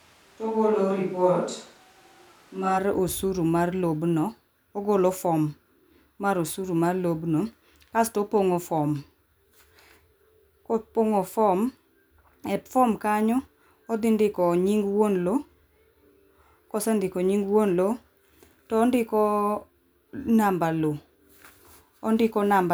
togolo ripot mar osuru mar lobno, ogolo form mar osuru mar lobno asto opongo form. Kopongo form e form kanyo odhi ndiko nying wuon loo kosendiko nying wuon loo tondiko namba loo, ondiko namba